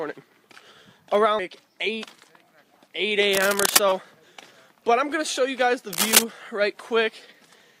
morning around like 8 8 a.m. or so. But I'm going to show you guys the view right quick